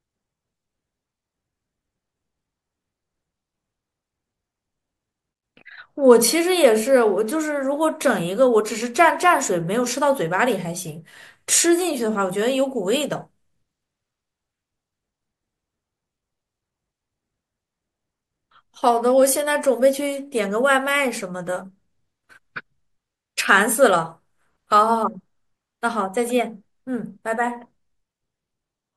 我其实也是，我就是如果整一个，我只是蘸蘸水，没有吃到嘴巴里还行，吃进去的话，我觉得有股味道。好的，我现在准备去点个外卖什么的，馋死了。好好好，那好，再见。嗯，拜拜。